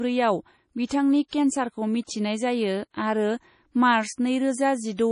जिब्रैआव बिथांनि केन्सारखौ मिथिनाय जायो आरो मार्च नैरोजा जिद'आव